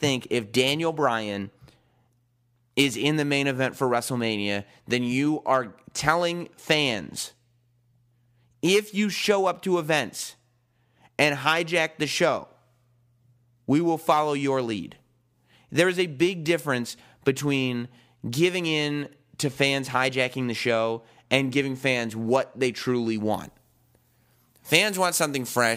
think if Daniel Bryan is in the main event for WrestleMania, then you are telling fans if you show up to events and hijack the show, we will follow your lead. There is a big difference between giving in to fans hijacking the show and giving fans what they truly want. Fans want something fresh,